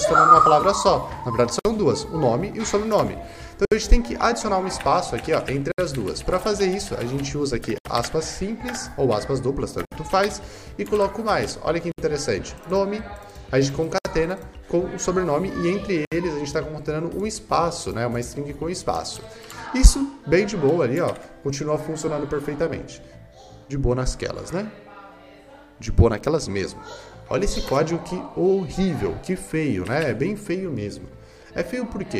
se tornando uma palavra só. Na verdade são duas, o nome e o sobrenome. Então a gente tem que adicionar um espaço aqui, ó, entre as duas. Para fazer isso, a gente usa aqui aspas simples ou aspas duplas, tanto faz, e coloca o mais. Olha que interessante. Nome, a gente concatena com o sobrenome e entre eles a gente está concatenando um espaço, né? Uma string com espaço. Isso bem de boa ali, ó continua funcionando perfeitamente. De boa nasquelas, né? De boa naquelas mesmo. Olha esse código que horrível, que feio, né? É bem feio mesmo. É feio por quê?